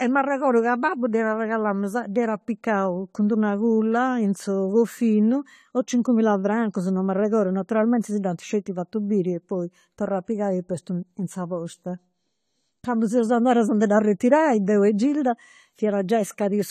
E m'arregodu ca babbu dd'arregalamu dd'iat apicau cun d'una culla in su cofinu cincu mila francus, non m'arregodu. Naturalmenti si dd'ant fatu biri e poi torrau a pigai e postu in sa posta. Candu seus andadas a ndi dd'arretirai, deu e Gilda, fiat giai scadiu